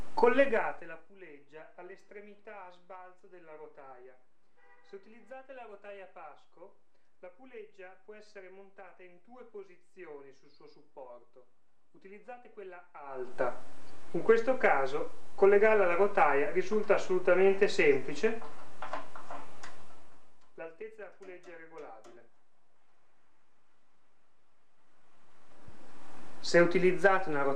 Collegate la puleggia all'estremità a sbalzo della rotaia. Se utilizzate la rotaia Pasco, la puleggia può essere montata in due posizioni sul suo supporto. Utilizzate quella alta. In questo caso collegarla alla rotaia risulta assolutamente semplice, l'altezza della puleggia è regolabile. Se utilizzate una